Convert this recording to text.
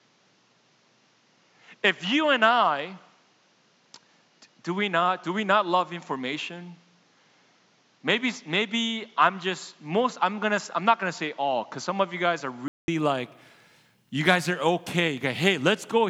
If you and I, do we not, do we not love information? Maybe, maybe I'm just most, I'm gonna, I'm not gonna say all, because some of you guys are really like, you guys are okay. You go, hey, let's go